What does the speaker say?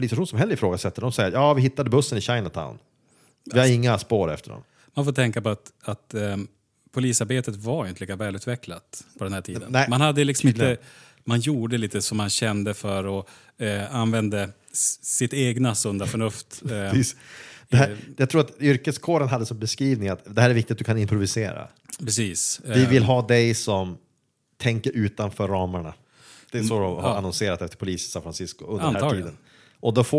polisstation som heller ifrågasätter. De säger ja, vi hittade bussen i Chinatown. Vi har alltså, inga spår efter dem. Man får tänka på att, att um polisarbetet var inte lika välutvecklat på den här tiden. Nej, man hade liksom inte... Man gjorde lite som man kände för och eh, använde sitt egna sunda förnuft. Eh, Det här, jag tror att yrkeskåren hade som beskrivning att det här är viktigt att du kan improvisera. Precis. Vi vill eh, ha dig som tänker utanför ramarna. Det är så de har ja. annonserat efter polis i San Francisco under Antagligen. den här tiden. Och då får